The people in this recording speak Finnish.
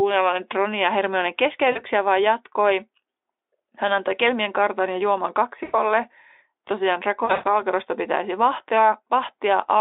kuunnella nyt Ronin ja Hermionen keskeytyksiä, vaan jatkoi. Hän antoi kelmien kartan ja juoman kaksikolle – Tosiaan Drakoa ja Kalkarosta pitäisi vahtia, vahtia